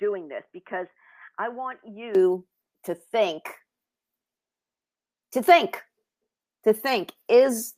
doing this because I want you to think, to think, to think is